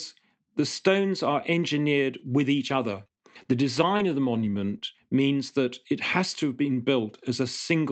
the stones are engineered with each other. The design of the monument means that it has to have been built as a single